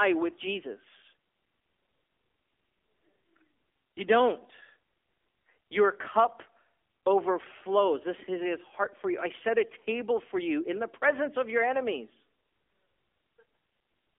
with Jesus. You don't. Your cup overflows. This is his heart for you. I set a table for you in the presence of your enemies.